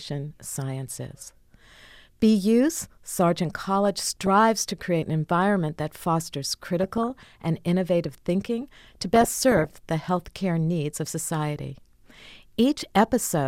sciences. BU's Sargent College strives to create an environment that fosters critical and innovative thinking to best serve the healthcare needs of society. Each episode